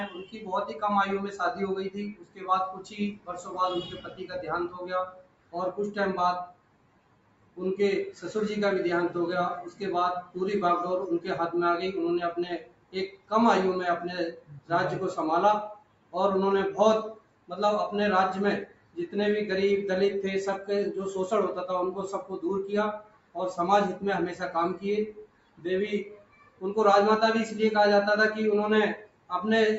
उनकी बहुत ही कम आयु में शादी हो गई थी उसके बाद कुछ ही वर्षों बाद उनके पति का देहांत हो गया और कुछ टाइम बाद उनके ससुर जी का भी देहांत हो गया उसके बाद पूरी बागडोर उनके हाथ में आ गई उन्होंने अपने एक कम आयु में अपने राज्य को संभाला और उन्होंने बहुत मतलब अपने राज्य में जितने भी गरीब दलित थे सबके जो शोषण होता था उनको सबको दूर किया और समाज हित में हमेशा काम किए देवी उनको राजमाता भी इसलिए कहा जाता था कि उन्होंने अपने